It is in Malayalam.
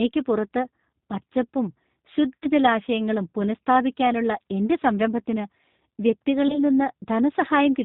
പുറത്ത് പച്ചപ്പും ശുദ്ധജലാശയങ്ങളും പുനഃസ്ഥാപിക്കാനുള്ള എന്‍റെ സംരംഭത്തിന് വ്യക്തികളിൽ നിന്ന് ധനസഹായം